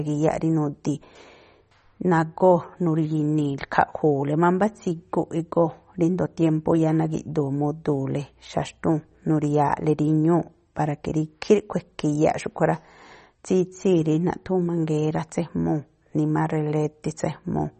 xtagíyáꞌ rí nudii̱, nagóo̱, khaꞌju̱u̱le mámbá tsiguꞌ igóo̱, ríndo̱o tiémpú yáá nagu̱ꞌdu̱u̱ mudu̱u̱le xaxtúu̱n, nuri̱ya̱a̱ꞌle riñúu̱ꞌ, para ke rí ikhí ríꞌkhui̱ e̱ka̱ iyaꞌ xúꞌkhui̱ rá, tsítsíi̱ rí naꞌthúún mangérá, tséjmúu̱, nimá relétí tséjmúu̱.